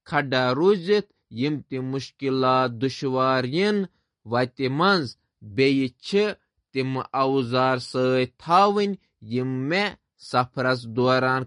نِنہٕ مُختٔلِف ہتھیار، یِم سفرَس دوران